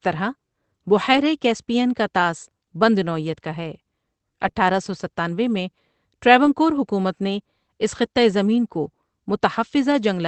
طرح بحیرہ کیسپیئن کا طاس بند نوعیت کا ہے اٹھارہ سوستانوے میں ٹراونکور حکومت نے اس خطہ زمین کو متحفظہ جنگلات